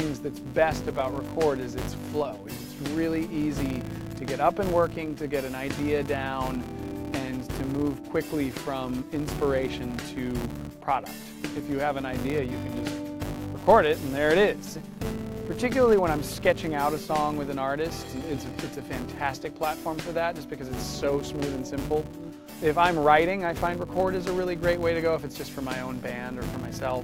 things that's best about Record is its flow. It's really easy to get up and working, to get an idea down, to move quickly from inspiration to product. If you have an idea, you can just record it and there it is. Particularly when I'm sketching out a song with an artist, it's, it's a fantastic platform for that just because it's so smooth and simple. If I'm writing, I find record is a really great way to go if it's just for my own band or for myself.